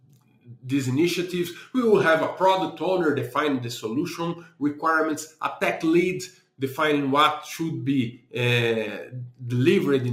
these initiatives. We will have a product owner defining the solution requirements, a tech lead define what should be uh, delivered